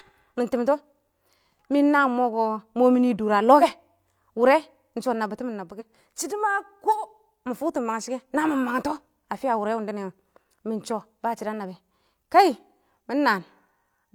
mɪ tɪmtɔ, mɪ ɪng na mɔ kɔ, mɔ mɪ nɪ dʊr a lɔ kɛ. Wʊrɛ ɪng shɔ nabbɪtɪmɪm nabɔ wɛ shɪdɔ ma kɔ mɪ fʊktɔ mangshɪ kɛ na mɪ mangtɔ a fɪya wʊrɛ wɪndɛ nɛ wɛ mɪ ɪng shɔ ba shɪdɔ a naba kɛ kaɪ mɪ naan